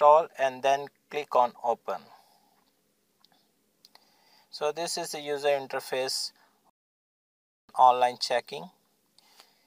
and then click on open. So this is the user interface online checking.